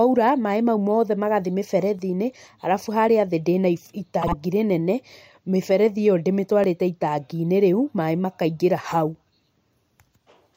kwaura, maĩ mau mothe magathi mĩberethi-inĩ, arabu harĩa thĩ ndĩna itangi rĩnene, mĩberethi ĩyo ndĩmĩtwarĩte itangi-inĩ rĩu, maĩ makaingĩra hau.